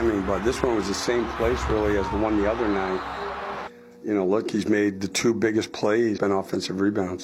but this one was the same place really as the one the other night. You know, look, he's made the two biggest plays been offensive rebounds.